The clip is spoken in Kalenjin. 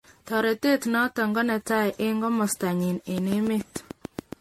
Toretet noton konetai eng komostanyin eng emet.